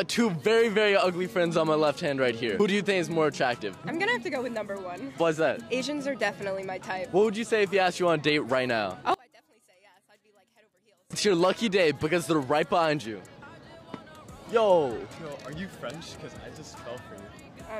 two very, very ugly friends on my left hand right here. Who do you think is more attractive? I'm gonna have to go with number one. Why's that? Asians are definitely my type. What would you say if he asked you on a date right now? Oh, I'd definitely say yes. I'd be like head over heels. It's your lucky day because they're right behind you. Yo! Yo, are you French? Because I just fell for you.